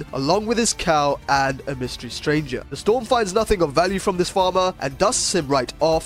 along with his cow and a mystery stranger. The storm finds nothing of value from this farmer and dusts him right off,